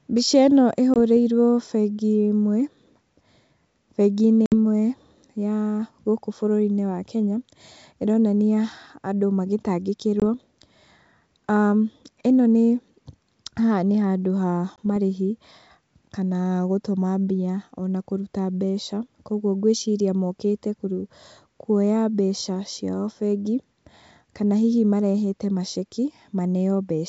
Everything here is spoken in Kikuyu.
Mbica ĩno ĩhũrĩirwo bengi-inĩ ĩmwe, bengi-inĩ ĩmwe ya gũkũ bũrũri-inĩ wa Kenya, ĩronania andũ magĩtangĩkĩrwo, ĩno nĩ, haha nĩ handũ ha marĩhi kana gũtũma mbia ona kũruta mbeca, koguo mgwĩciria mokite kuoya mbeca ciao bengi, kana hihi marehete maceki, maneo mbeca.